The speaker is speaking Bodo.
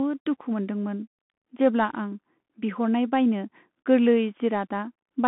दुखु मोनदोंमोन, जेब्ला आं बिहरनाय बायनो गोरलै जिरादआ